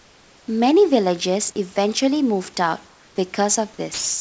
many villagers eventually moved out because of this